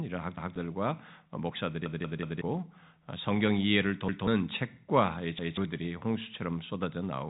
이런 학자들과 목사들이 많아지고 아, 성경 이해를 돕는 책과 자료들이 홍수처럼 쏟아져